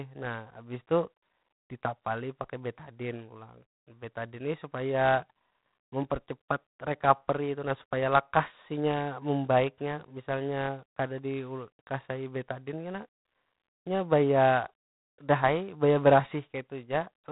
Nah habis itu ditapali pakai betadin pulang, betadin ni supaya mempercepat rekaperi tu nah supaya lakas membaiknya. Misalnya kada dikasai betadin kena, nya baya- baya barasih kaytu ja